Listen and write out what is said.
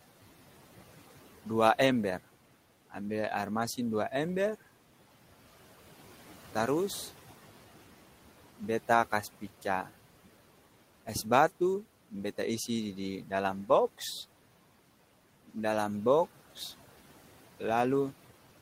dua ember ambe air masing dua ember, tarus beta kas pica es batu beta isi di dalam bok's, dalam bok's lalu